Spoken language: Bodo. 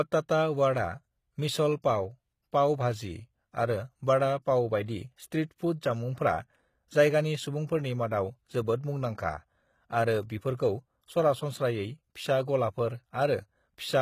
"बट्टाता वाड़ा, मिसल पाव, पाव भाजी आरो वाड़ा पाव बायदि स्ट्रीट फूड जामुंफ्रा जायगानि सुबुंफोरनि मादाव जोबोद मुंंदांखा आरो बिफोरखौ सरासनस्रायै फिसा गलाफोर आरो फिसा